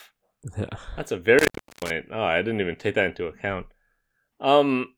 Yeah. That's a very point. Oh, I didn't even take that into account. Um,